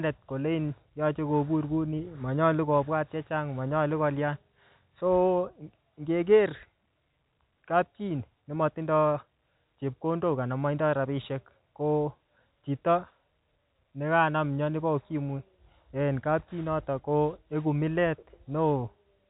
yache kobur kouni, manyolu kobwat chechang, manyolu kolian. So ngeker kapchii nematindoi chepkondok anan matindoi rabisiek, ko chito ne kanam miani bo ukimwi en kapchii notok ko eku milet ne oo